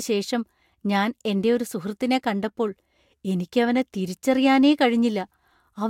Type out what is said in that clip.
ശേഷം ഞാൻ എൻ്റെ ഒരു സുഹൃത്തിനെ കണ്ടപ്പോൾ എനിക്കവനെ തിരിച്ചറിയാനേ കഴിഞ്ഞില്ല,